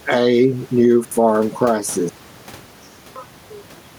A new farm crisis?